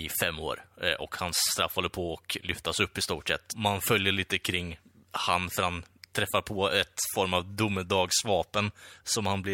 fem år eh, och hans straff håller på att lyftas upp i stort sett. Man följer lite kring han för han träffar på ett form av domedagsvapen som han